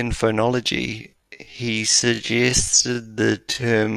In phonology, he suggested the term